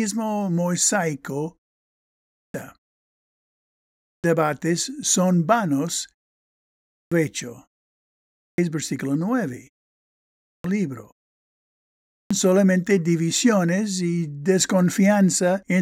mosaico legalista. debates son vanos y provecho. 3, versículo 9 libro. Y solamente divisiones y desconfianza